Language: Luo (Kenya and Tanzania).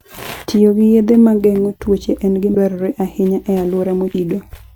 Tiyo gi yedhe ma geng'o tuoche en gima dwarore ahinya e alwora mochido.